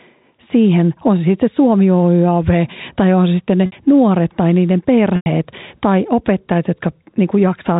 siihen, on se sitten Suomi OYAV tai on se sitten ne nuoret tai niiden perheet tai opettajat, jotka niin kuin jaksaa